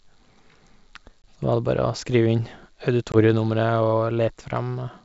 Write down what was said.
Så var det bare å skrive inn auditorienummeret og lete fram